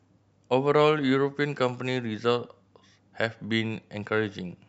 overall European company result have been encouraging